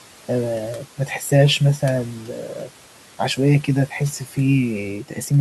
آه، ما تحسهاش مثلا آه، عشوائيه كده تحس فيه تقسيمه